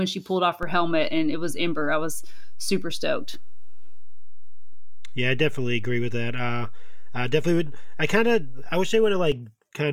when she pulled off her helmet and it was Ember, I was super stoked. Yeah, I definitely agree with that. Uh, I definitely would. I kind of. I wish they would have like kind